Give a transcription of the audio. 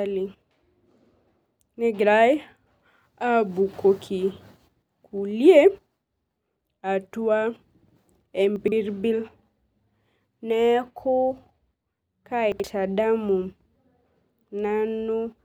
negirai aabukoki kulie atua empirbil neeku kaitadmu nanu